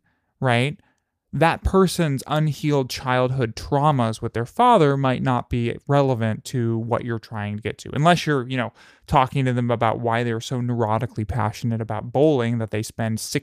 right? that person's unhealed childhood traumas with their father might not be relevant to what you're trying to get to unless you're you know talking to them about why they're so neurotically passionate about bowling that they spend